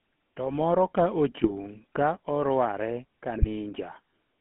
to moro ka ochung' ka orware ka ninja